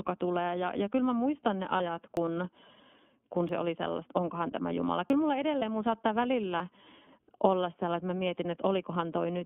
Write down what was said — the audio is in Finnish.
joka tulee. Ja, ja kyllä mä muistan ne ajat, kun, kun se oli sellaista, onkohan tämä Jumala. Kyllä mulla edelleen, mulla saattaa välillä olla sellainen, että mä mietin, että olikohan toi nyt.